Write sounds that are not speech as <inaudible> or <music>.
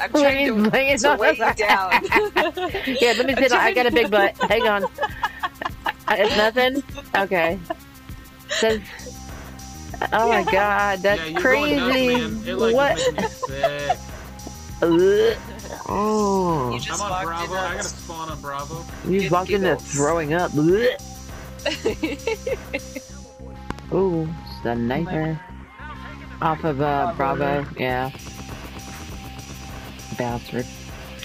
I'm trying to, Please, to weigh you down. yeah, <laughs> <laughs> let me see. I got a big butt. Hang on. It's nothing. Okay. So, oh my god, that's yeah, crazy. it, like, what? Oh. You just I'm on Bravo. I gotta spawn on Bravo. You just walked giggles. into throwing up. oh, it's a nightmare. Off of uh, Bravo, yeah. Bastard.